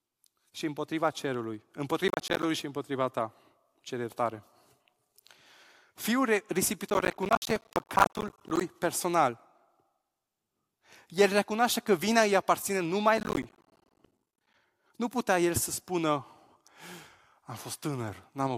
și împotriva cerului. Împotriva cerului și împotriva ta. Cer iertare. Fiul risipitor recunoaște păcatul lui personal. El recunoaște că vina îi aparține numai lui. Nu putea el să spună, am fost tânăr, n-am